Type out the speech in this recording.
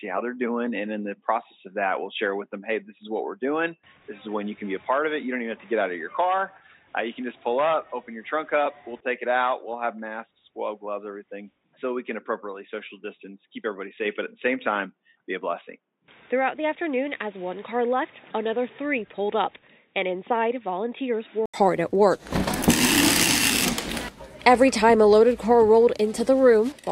see how they're doing and in the process of that we'll share with them hey this is what we're doing this is when you can be a part of it you don't even have to get out of your car uh, you can just pull up open your trunk up we'll take it out we'll have masks we'll have gloves everything so we can appropriately social distance keep everybody safe but at the same time be a blessing throughout the afternoon as one car left another three pulled up and inside volunteers were hard at work Every time a loaded car rolled into the room,